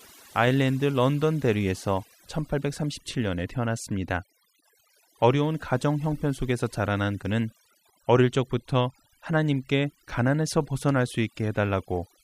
아일랜드 런던 대리에서 1837년에 태어났습니다. 어려운 가정 형편 속에서 자라난 그는 어릴 적부터 하나님께 가난에서 벗어날 수 있게 해달라고